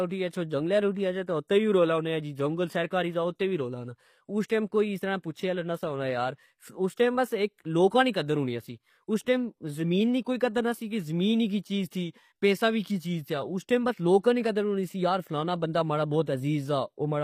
اٹھی گچھو اتھہ اٹھو گچھو جنگلہ اتھے وی رولا ہونا آجی جنگل سرکاری دا اتھے وی رولا ہانا اس ٹئم کوئی پچھے دا نی سا ہونا ،اس ٹئم بس لوکا نی قدر ہونی آ سی اس ٹئم ذمین نی کوئی قدر نا سی کہ ذمین وی کوئی چیز تھئی پیسا وی کوئی چیز تھیا۔ اسٹئم بس لوکا نی قدر ہونی سی یار فلانا بندا ماڑا باؤ عزیزآ او ماڑا